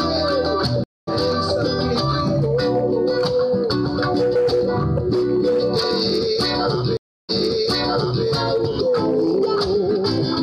brasileiro Pensa que eu Perdi o meu